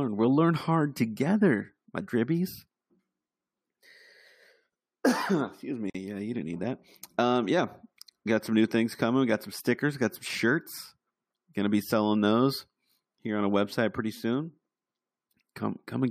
learn. We'll learn hard together, my dribbies. Excuse me. Yeah, you didn't need that. Um, yeah, got some new things coming. We got some stickers. Got some shirts. Gonna be selling those here on a website pretty soon. Come, come and